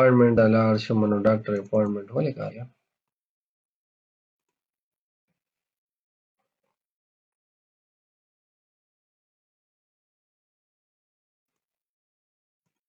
اپوایمنټ ته لاړ شم نو ډاکټر اپوایمنټ ولې کار یار